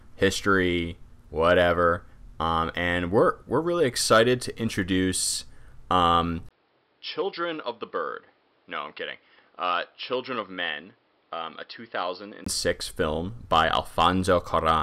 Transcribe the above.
history, whatever. Um, and we're we're really excited to introduce um, Children of the Bird. No, I'm kidding. Uh, Children of Men, um, a 2006 film by Alfonso Cuarón,